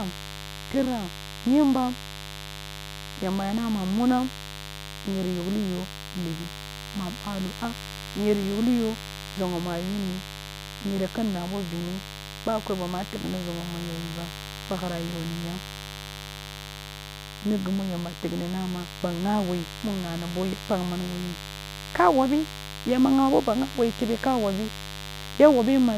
tiram, yambam, yamba y ana ma munam nyer yuglo yo libi mam balo a nyer yugh yo zogho ma yunni nyer kin nabo binni, boa kwoi bamu a tighni zoogho yayi ba, bakkhara yoni yam. Nigirnu yamba tighi na ma ba gha wai mu nghani boy a pakh man wo yi ka wobi yamba yghabo b agba woi tebe ta wobi yaw obi